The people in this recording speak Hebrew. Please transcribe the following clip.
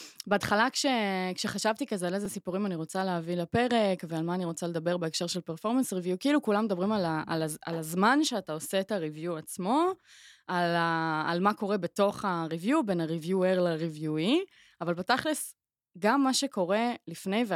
בהתחלה כש, כשחשבתי כזה על איזה סיפורים אני רוצה להביא לפרק ועל מה אני רוצה לדבר בהקשר של פרפורמנס ריוויו, כאילו כולם מדברים על, ה, על, הז, על הזמן שאתה עושה את הריוויו עצמו, על, ה, על מה קורה בתוך הריוויו, בין הריוויואר לריוויואי, אבל בתכלס גם מה שקורה לפני